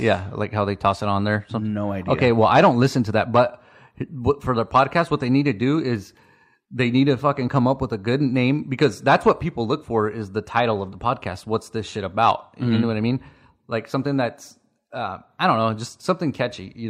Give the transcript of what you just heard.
Yeah, like how they toss it on there. Something. No idea. Okay, well, I don't listen to that, but for their podcast, what they need to do is they need to fucking come up with a good name because that's what people look for is the title of the podcast. What's this shit about? You mm-hmm. know what I mean? Like something that's uh, I don't know, just something catchy, you